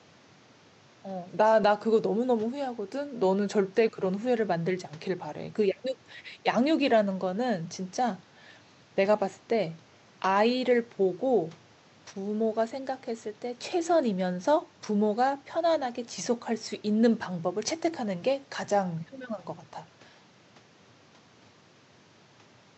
어, 나, 나 그거 너무너무 후회하거든? 너는 절대 그런 후회를 만들지 않길 바래. 그 양육, 양육이라는 거는 진짜 내가 봤을 때 아이를 보고 부모가 생각했을 때 최선이면서 부모가 편안하게 지속할 수 있는 방법을 채택하는 게 가장 현명한 것 같아.